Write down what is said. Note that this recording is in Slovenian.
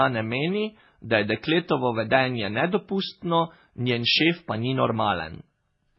meni, da je dekletovo vedenje nedopustno, njen šef pa ni normalen.